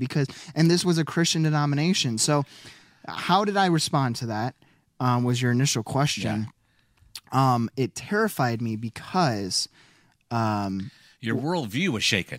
because, and this was a Christian denomination. So, how did I respond to that? Um, was your initial question? Yeah. Um, it terrified me because um, your worldview was shaken.